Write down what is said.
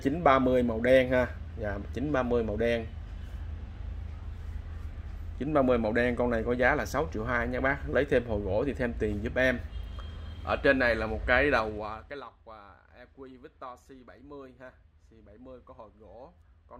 JB930 màu đen ha dạ 930 màu đen 930 màu đen con này có giá là 6 triệu 2 nha bác lấy thêm hồi gỗ thì thêm tiền giúp em ở trên này là một cái đầu à, cái lọc à, EQ Victor C70 ha C70 có hồi gỗ con